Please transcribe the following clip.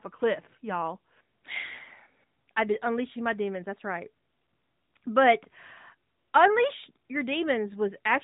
a cliff, y'all. I've been unleashing my demons. That's right. But Unleash Your Demons was actually